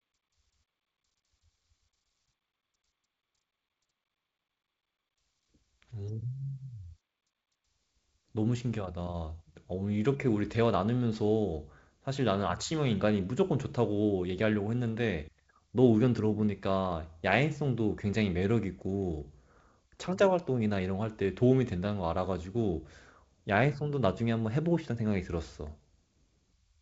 음. 너무 신기하다. 어, 이렇게 우리 대화 나누면서 사실 나는 아침형 인간이 무조건 좋다고 얘기하려고 했는데, 너 의견 들어보니까 야행성도 굉장히 매력 있고, 창작 활동이나 이런 거 할 때 도움이 된다는 거 알아가지고, 야외송도 나중에 한번 해보고 싶다는 생각이 들었어.